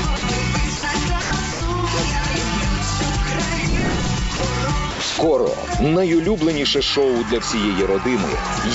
Скоро найулюбленіше шоу для всієї родини.